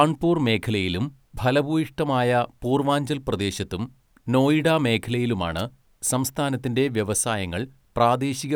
കാൺപൂർ മേഖലയിലും ഫലഭൂയിഷ്ഠമായ പൂർവാഞ്ചൽ പ്രദേശത്തും, നോയിഡ മേഖലയിലുമാണ് സംസ്ഥാനത്തിന്റെ വ്യവസായങ്ങൾ